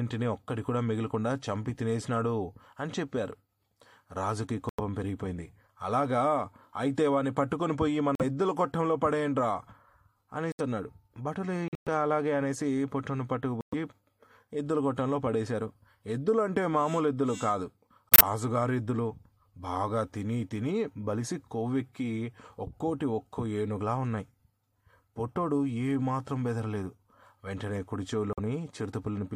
ఒక్కడి కూడా మిగిలకుండా చంపి తినేసినాడు అని చెప్పారు రాజుకి కోపం పెరిగిపోయింది అలాగా అయితే వాని పట్టుకొని పోయి మన ఎద్దుల కొట్టంలో పడేయండ్రా అనేసి అన్నాడు భటులు అలాగే అనేసి పొట్టును పట్టుకుపోయి ఎద్దుల కొట్టంలో పడేశారు ఎద్దులు అంటే మామూలు ఎద్దులు కాదు రాజుగారి ఎద్దులు బాగా తిని తిని బలిసి కొవ్వెక్కి ఒక్కోటి ఒక్కో ఏనుగులా ఉన్నాయి పొట్టోడు ఏమాత్రం బెదరలేదు వెంటనే కుడి చెవులోని చిరుతపుల్లిని